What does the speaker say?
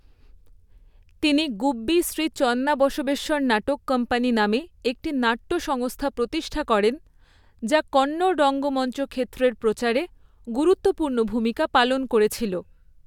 তিনি গুব্বি শ্রী চন্নাবসবেশ্বর নাটক কোম্পানি নামে একটি নাট্য সংস্থা প্রতিষ্ঠা করেন, যা কন্নড় রঙ্গমঞ্চ ক্ষেত্রের প্রচারে গুরুত্বপূর্ণ ভূমিকা পালন করেছিল।